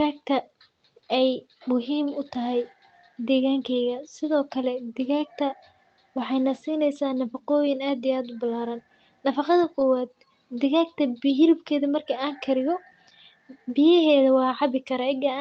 Muhiim u tahay degaankeyga dhigaagta, waxayna siinaysaa nafacyo ballaaran. Hilibkeeda waa la kariyaa, biyaha waan cabbi karaa,